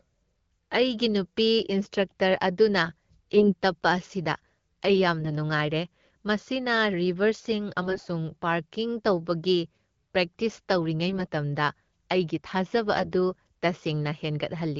ꯑꯩꯒꯤ ꯅꯨꯄꯤ ꯏꯟꯁꯇ꯭ꯔꯛꯇꯔ ꯑꯗꯨꯅ ꯏꯪ ꯇꯞꯄ ꯑꯁꯤꯗ ꯑꯩ ꯌꯥꯝꯅ ꯅꯨꯡꯉꯥꯏꯔꯦ, ꯃꯁꯤꯅ ꯔꯤꯚꯔꯁꯤꯡ ꯑꯃꯁꯨꯡ ꯄꯥꯔꯀꯤꯡ ꯇꯧꯕꯒꯤ ꯄ꯭ꯔꯦꯛꯇꯤꯁ ꯇꯧꯔꯤꯉꯩ ꯃꯇꯝꯗ ꯑꯩꯒꯤ ꯊꯥꯖꯕ ꯑꯗꯨ ꯇꯁꯦꯡꯅ ꯍꯦꯟꯒꯠꯍꯜꯂꯤ